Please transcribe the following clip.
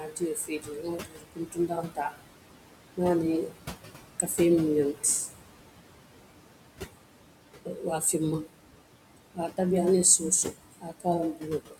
feejee n ŋa nbuuri kuntundaŋo taa, n ŋa a niŋ kafee miŋ ñoŋ ti, waafi n ma, a ye a tabi aniŋ soosoo a ye a ke a la nbuuroo kono.